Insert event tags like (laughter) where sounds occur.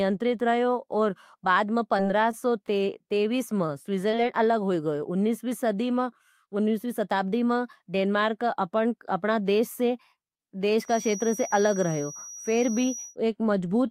नियंत्रित रहे और बाद मा पंद्रह सौ तेहीस में स्वीजरलेंड अलग हुई गयो। उन्नीस वी सदी में डेनमार्क अपना देश से (hesitation) देश का क्षेत्र से अलग रहे और फेर भी एक मजबूत